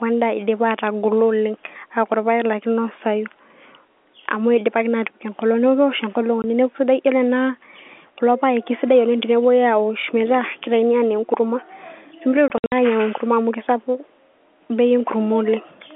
endaa idipa atagolo oleng aaku irpayek laa kinosayu amu idipaki naa atipik enkolong neeku kewosh enkolong oleng neeku isidai, yiolo ena kulo paek kisidai oleng tenepuoi awosh metaa kitaini anaa enkurma peemitoki iltung'anak ainyiang'u enkurma amu amu kisapuk bei enkurma oleng.